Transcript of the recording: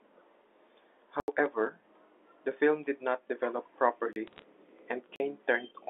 However, the film did not develop properly, and Kane turned